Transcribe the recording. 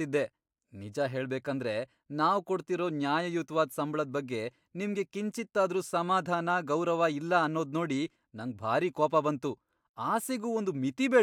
ನೋಡ್ತಿದ್ದೆ, ನಿಜ ಹೇಳ್ಬೇಕಂದ್ರೆ, ನಾವ್ ಕೊಡ್ತಿರೋ ನ್ಯಾಯಯುತ್ವಾದ್ ಸಂಬ್ಳದ್ ಬಗ್ಗೆ ನಿಮ್ಗೆ ಕಿಂಚಿತ್ತಾದ್ರೂ ಸಮಾಧಾನ, ಗೌರವ ಇಲ್ಲ ಅನ್ನೋದ್ನೋಡಿ ನಂಗ್ ಭಾರಿ ಕೋಪ ಬಂತು, ಆಸೆಗೂ ಒಂದ್ ಮಿತಿ